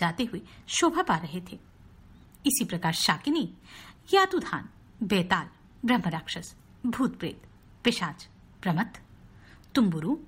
जाते हुए शोभा पा रहे थे इसी प्रकार शाकिनी यातुधान बेताल ब्रह्मराक्षस भूत प्रेत पिशाच प्रमथ तुम्बुरु